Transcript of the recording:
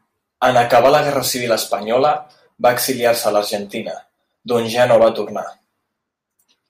En acabar la guerra civil espanyola va exiliar-se a l'Argentina, d'on ja no va tornar.